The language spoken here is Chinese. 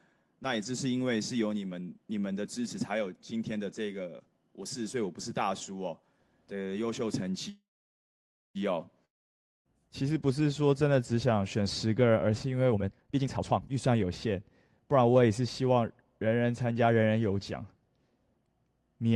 那也正是因为是有你们你们的支持，才有今天的这个我四十岁我不是大叔哦的优秀成绩哦。其实不是说真的只想选十个人，而是因为我们毕竟草创，预算有限，不然我也是希望人人参加，人人有奖。米